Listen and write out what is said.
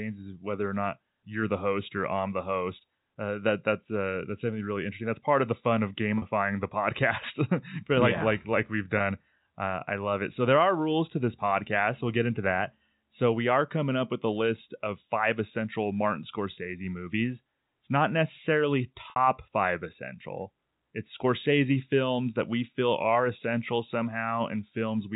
changes whether or not you're the host or I'm the host. Uh, that that's uh, that's definitely really interesting. That's part of the fun of gamifying the podcast, for like yeah. like like we've done. Uh, I love it. So there are rules to this podcast. We'll get into that. So we are coming up with a list of five essential Martin Scorsese movies. It's not necessarily top five essential, it's Scorsese films that we feel are essential somehow and films we